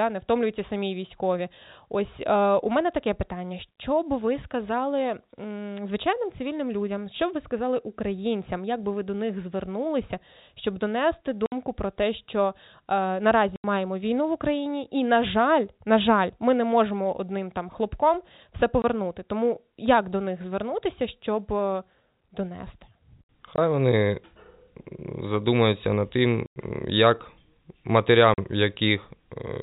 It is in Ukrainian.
да, не втомлюються самі військові. Ось е, у мене таке питання: що б ви сказали м, звичайним цивільним людям, що б ви сказали українцям, як би ви до них звернулися, щоб донести думку про те, що е, наразі маємо війну в Україні, і, на жаль, на жаль, ми не можемо одним там хлопком все повернути. Тому як до них звернутися, щоб е, донести? Хай вони задумаються над тим, як матерям, яких е,